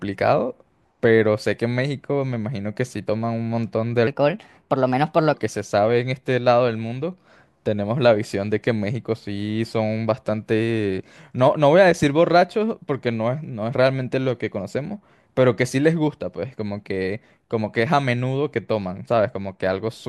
complicado, pero sé que en México me imagino que sí toman un montón de alcohol, por lo menos por lo que se sabe en este lado del mundo. Tenemos la visión de que en México sí son bastante, no, no voy a decir borrachos porque no es, no es realmente lo que conocemos, pero que sí les gusta, pues como que, como que es a menudo que toman, ¿sabes? Como que algo